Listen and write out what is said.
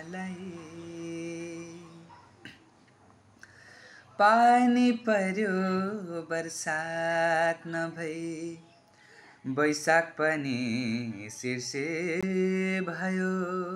मलाई पानी पर्यो बर्सात नभई बैशाख पनि शीर्षे भयो